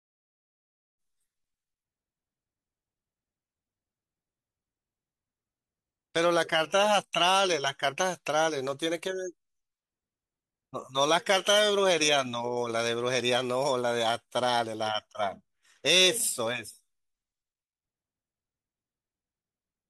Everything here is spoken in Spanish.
la, la- la cosa. Pero las cartas astrales, las cartas astrales, no tiene que ver, no, no las cartas de brujería, no, la de brujería, no, la de astrales, las astrales. Eso es.